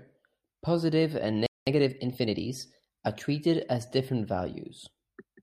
positive and negative infinities are treated as different values.